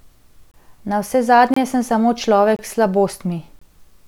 Navsezadnje sem samo človek s slabostmi.